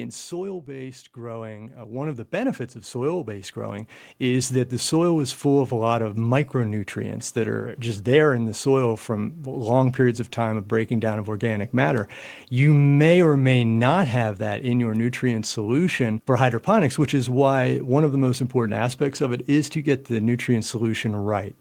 in soil based growing, uh, one of the benefits of soil based growing is that the soil is full of a lot of micronutrients that are just there in the soil from long periods of time of breaking down of organic matter. You may or may not have that in your nutrient solution for hydroponics, which is why one of the most important aspects of it is to get the nutrient solution right.